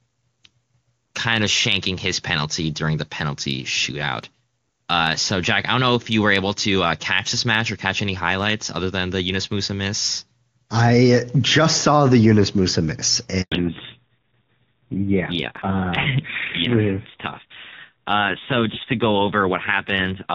kind of shanking his penalty during the penalty shootout. Uh, so, Jack, I don't know if you were able to uh, catch this match or catch any highlights other than the Yunus Musah miss. I just saw the Yunus Musah miss, and yes. yeah, yeah, uh, yeah, it's tough. Uh, so, just to go over what happened,